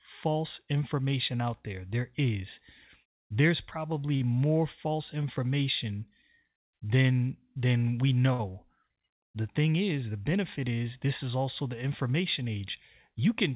false information out there. There is. There's probably more false information than than we know the thing is, the benefit is this is also the information age. You can